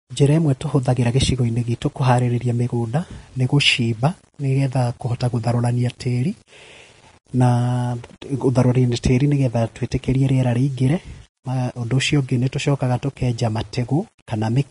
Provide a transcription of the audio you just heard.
Njĩra ĩmwe tũhuthagĩra gĩcigoĩnĩ gitũ kũharĩrĩria mĩgũnda nĩ gúcimba nĩgetha kũhota gũtharũrania tĩri na gũtharũrania tĩri nĩgetha twĩtĩkĩrie rĩera rĩingĩre, ũndũ ũcio ũngĩ tũcokaga tũkenja mategũ kana